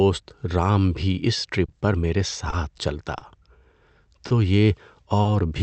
دوست رام بھی اس ٹرپ پر میرے ساتھ چلتا۔ تو یہ اور